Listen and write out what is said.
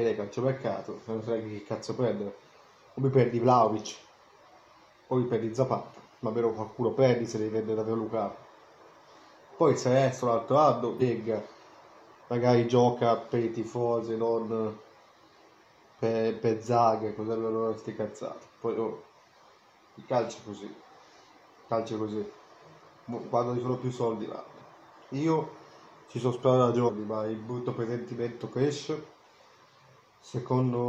del calciomercato, se non sai che cazzo prendere, o mi prendi Vlaovic, o mi prendi Zapata, ma almeno qualcuno prendi se devi vendere davvero Luca Poi se resta un altro anno, venga magari gioca per i tifosi, non per, per Zag, cos'è la loro sti cazzate. Poi oh, il calcio è così, il calcio è così. Boh, quando ci sono più soldi vanno. Io ci sono sperato da giorni, ma il brutto presentimento cresce. Secondo